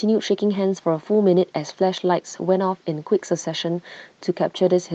continued shaking hands for A full minute as flashlights went off in quick succession to capture this